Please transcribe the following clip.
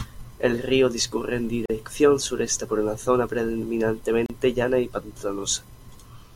El río discurre en dirección Sureste por una zona predominantemente llana y pantanosa.